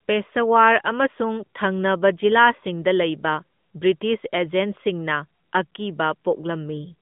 ꯄꯦꯁꯥꯋꯔ ꯑꯃꯁꯨꯡ ꯊꯪꯅꯕ ꯖꯤꯂꯥꯁꯤꯡꯗ ꯂꯩꯕ ꯕ꯭ꯔꯤꯇꯤꯁ ꯑꯦꯖꯦꯟꯠꯁꯤꯡꯅ ꯑꯀꯤꯕ ꯄꯣꯛꯂꯝꯃꯤ꯫